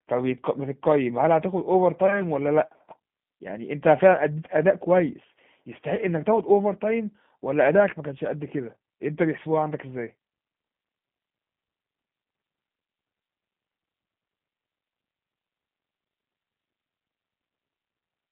فبتقيم هل هتاخد اوفر تايم ولا لا يعني انت فعلا اديت اداء كويس يستحق انك تاخد اوفر تايم ولا ادائك ما كانش قد كده انت بيحسبوها عندك ازاي